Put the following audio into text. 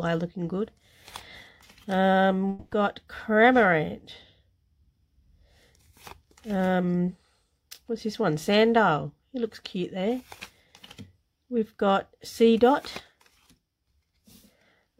looking good. Um, got Cramorant. Um, what's this one? Sandal. He looks cute there. We've got Seedot.